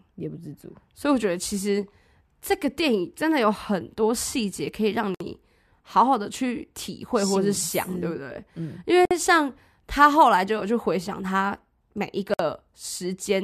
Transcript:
也不知足。所以我觉得，其实这个电影真的有很多细节可以让你。好好的去体会，或是想，对不对？嗯，因为像他后来就有去回想他每一个时间